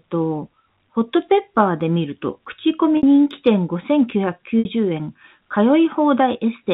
と、ホットペッパーで見ると、口コミ人気店5990円、通い放題エス